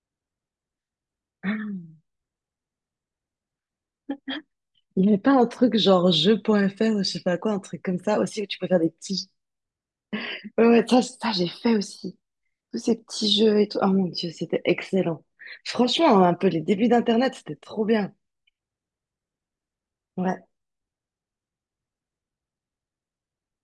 Il n'y avait pas un truc genre jeu point jeu.fr ou je sais pas quoi, un truc comme ça aussi où tu peux faire des petits Ouais, ouais, ça, ça j'ai fait aussi. Tous ces petits jeux et tout. Oh mon Dieu, c'était excellent. Franchement, un peu les débuts d'Internet, c'était trop bien. Ouais.